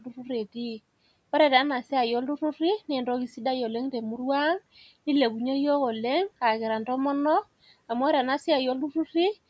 olturrur etii. Ore tenasiai olturrurri, nentoki sidai oleng' temurua ang',nilepunye yiok oleng',akira ntomonok, amu ore enasiai olturrurri,